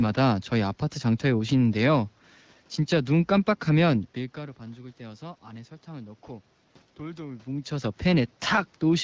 화요일마다 저희 아파트 장터에 오시는데요. 진짜 눈 깜빡하면 밀가루 반죽을 떼어서 안에 설탕을 넣고 돌돌 뭉쳐서 팬에 탁